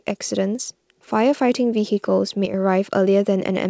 accidents fire fighting vehicles may arrive earlier than an